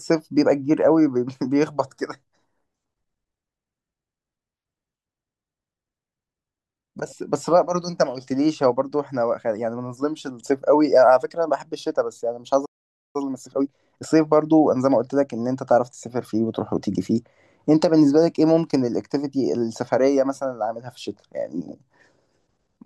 الصيف بيبقى كبير قوي بي- بيخبط كده بس بس بقى برضو انت ما قلتليش هو برضو احنا وق- يعني ما نظلمش الصيف قوي انا على فكره انا بحب الشتاء بس يعني مش عايز اظلم الصيف قوي الصيف برضو انا زي ما قلت لك ان انت تعرف تسافر فيه وتروح وتيجي فيه انت بالنسبه لك ايه ممكن الاكتيفيتي السفريه مثلا اللي عاملها في الشتاء يعني